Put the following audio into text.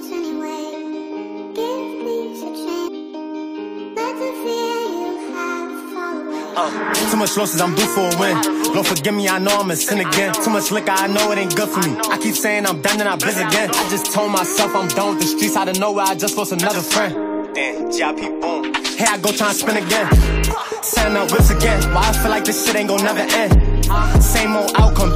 Uh, too much losses, I'm due for a win. Lord forgive me, I know I'm a sin again. Too much liquor, I know it ain't good for me. I keep saying I'm done, then I blizz again. I just told myself I'm done with the streets. Out of nowhere, I just lost another friend. Damn. Gip boom. Hey, I go try and spin again. Setting up whips again. Why I feel like this shit ain't gon' never end. Same old outcome,